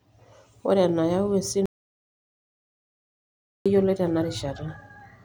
Ore enayau esindirom nemeyioloi tenarishata.